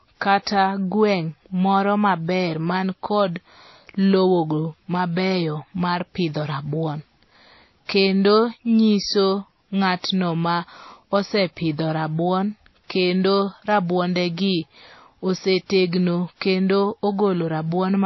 kata gweng' moro maber man kod lowogo mabeyo mar pidho rabuon. Kendo nyiso ng'atno ma osepidho rabuon, kendo rabuondegi osetegno kendo ogolo rabuon